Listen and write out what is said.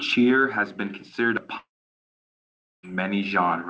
Cheer has been considered a in many genres.